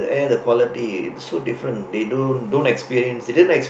the air the quality so different they don't don't experience didn't